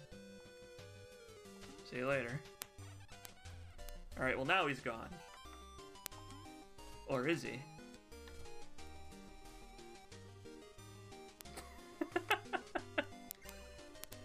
See you later. Alright, well now he's gone. Or is he?